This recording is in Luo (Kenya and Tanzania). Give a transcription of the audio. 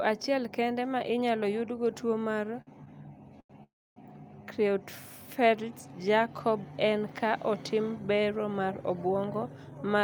achiel kende ma inyalo yudgo tuo mar Creutzfeldt Jakob en ka otim bero mar obwongo mar